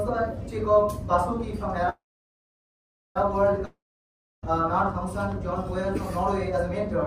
Chekhov, Basuki from Arab world, uh, Nard John Bojer from Norway as a mentor,